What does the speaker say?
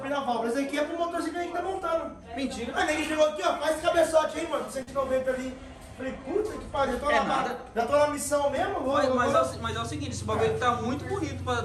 na válvula. Esse aqui é pro motorzinho que a gente tá montando. Mentira. Aí ninguém chegou aqui, ó. Faz esse cabeçote aí, mano. 190 ali. Falei, puta que pariu, tô é na nada. Já tô na missão mesmo, vou, mas, mas, é, mas, é, o seguinte, esse bagulho tá muito bonito pra